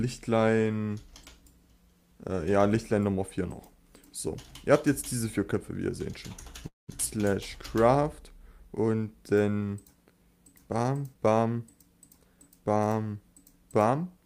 Lichtlein... Äh, ja, Lichtlein Nummer 4 noch. So, ihr habt jetzt diese vier Köpfe, wie ihr seht schon. Mit Slash Craft und dann bam, bam, bam, bam.